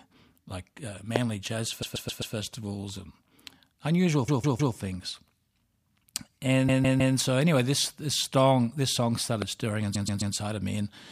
like uh, Manly jazz festivals and unusual things. And so anyway, this this song this song started stirring inside of me, and